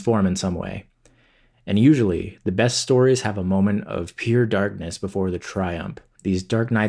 in some way. And usually, the best stories have a moment of pure darkness before the triumph, these dark nights